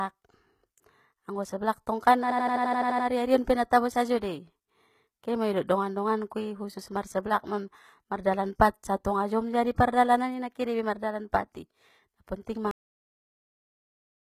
anggo seblak tongkan ari-ari on pe na tabo sajo dei, ke ma dot dongan-donganku i khusus marseblak mon mardalan pat satonga jom jadi pardalanan i na ke de iba mardalan pat i ponting mangan